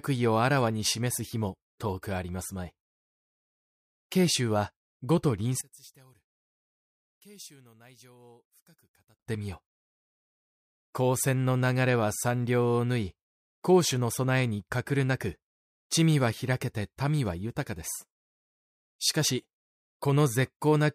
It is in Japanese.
位をあらわに示す日も遠くありますまい。慶州は、五と隣接しておる。慶州の内情を深く語ってみよう。光線の流れは三両を縫い、公主の備えに隠るなく、地味は開けて民は豊かです。しかし、この絶好な